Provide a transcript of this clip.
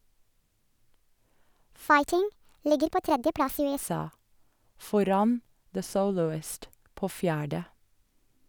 "Fighting" ligger på tredjeplass i USA, foran "The Soloist" på fjerde.